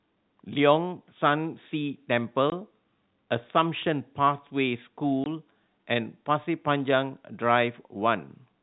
Leong San See Temple Assumption Pathway School and Pasir Panjang Drive One